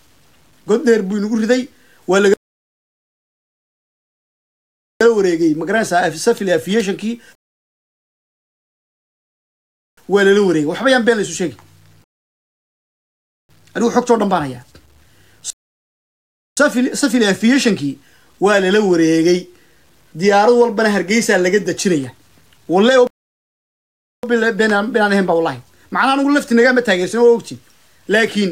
goddheer buu inagu riday waa laga wareegay magaranaysaa safil aviationkii waa lala wareegay waxba yaan been la isu sheegi anigu xogtoo dhan baan hayaa safil aviationkii waa lala wareegay diyaarad walbana hargeysaa laga dajinaya benaan ahayn ba wallahi macnaa anugu lafti nagaama taageersan oo ogti laakiin